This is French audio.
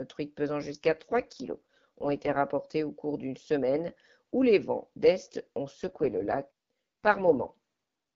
truites pesant jusqu'à 3 kg ont été rapportées au cours d'une semaine où les vents d'est ont secoué le lac par moments.